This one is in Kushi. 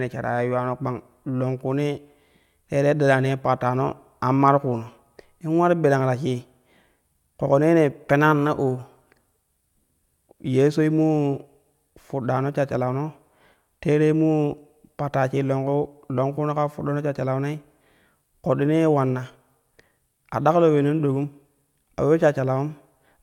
neshii longkuunee tere darangne pattano an markui no in ularu birang ta shii, ƙoki ne ne penan na oo yeshoi moo fuɗɗa no shashshsal no terei moo patta shii longku longkuuno ule fuɗɗono shashshalau nei ƙoɗɗinee ulanna a daklo wenan ɗokum a yu shashsha inum